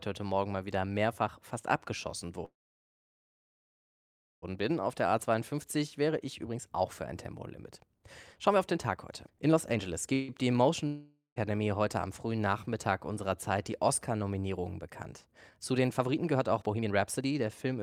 heute Morgen mal wieder mehrfach fast abgeschossen worden bin auf der A52, wäre ich übrigens auch für ein Tempolimit. Schauen wir auf den Tag heute. In Los Angeles gibt die Motion Academy heute am frühen Nachmittag unserer Zeit die Oscar-Nominierungen bekannt. Zu den Favoriten gehört auch Bohemian Rhapsody, der Film